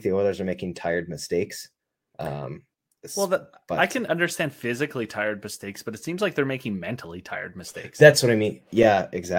the Oilers are making tired mistakes. Um, well, but, I can understand physically tired mistakes, but it seems like they're making mentally tired mistakes. That's what I mean. Yeah,